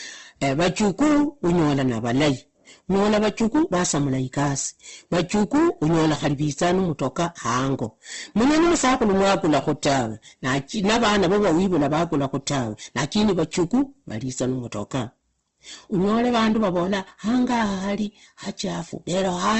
vajukuu unyola nivalai, unyola vajukuu vasamala igasi, vajakuu unyola khari vizaa namudogaa khari hango manye na musakhulu mwagulakhu tawe anoo vana vovo vagulakhu tawe lakini vajukuu variiza namutoka, ulola vandu vavoola hango yaha hali hachafu ta